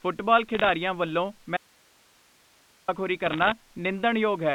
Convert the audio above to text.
Football ਖਿਡਾਰੀਆਂ ਵੱਲੋਂ ਗੋਤਾਖੋਰੀ ਕਰਨਾ ਨਿੰਦਣਯੋਗ ਹੈ।